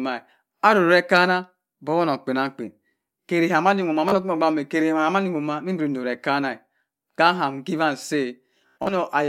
noma-eh aroro ekena bowoh onung kpenang kpen eri-ah mani-numa mbiri nore ekaneh kaham hewanse ohonsh ayok